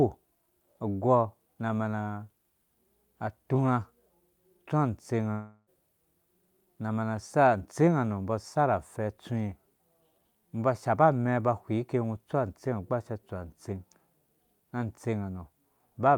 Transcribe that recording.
gɔ na mana aturha atsu antsɛnga na mana asar antsɛnga nɔ umbɔ sarh fɛɛ tsuwe ungo uba ushapa amɛɛ aba ahwii ke ungo utsu antsɛnga. ungo ugbaashia utsu antsɛng na antsɛnga nɔ ba